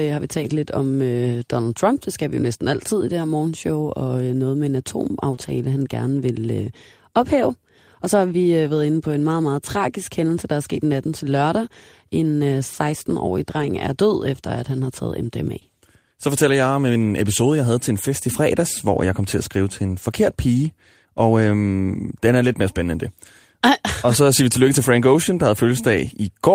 øh, har vi talt lidt om øh, Donald Trump. Det skal vi jo næsten altid i det her morgenshow. Og øh, noget med en atomaftale, han gerne vil øh, ophæve. Og så har vi øh, været inde på en meget, meget tragisk hændelse, der er sket natten til lørdag. En øh, 16-årig dreng er død, efter at han har taget MDMA. Så fortæller jeg om en episode, jeg havde til en fest i fredags, hvor jeg kom til at skrive til en forkert pige. Og øhm, den er lidt mere spændende end det. og så siger vi tillykke til Frank Ocean, der havde fødselsdag i